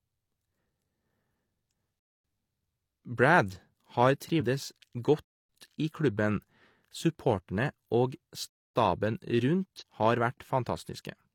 Brad har trivdes godt i klubben, supporterne og staben rundt har vært fantastiske.